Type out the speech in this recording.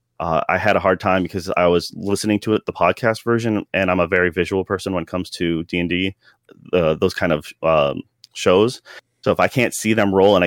uh, I had a hard time because I was listening to it, the podcast version, and I'm a very visual person when it comes to D and D, uh, those kind of um, shows. So if I can't see them roll and I